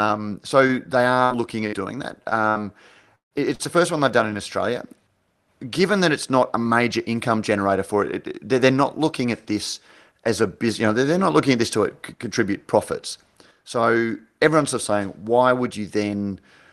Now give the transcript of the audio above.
Um, so they are looking at doing that. Um, it, it's the first one they've done in Australia. Given that it's not a major income generator for it, it they're not looking at this as a business. You know, they're not looking at this to uh, contribute profits. So everyone's sort of saying, why would you then?